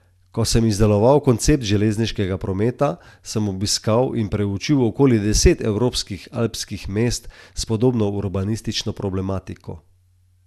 Ko sem izdeloval koncept železniškega prometa, sem obiskal in preučil okoli deset evropskih alpskih mest s podobno urbanistično problematiko.